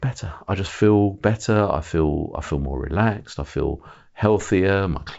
better. I just feel better. I feel I feel more relaxed. I feel healthier. My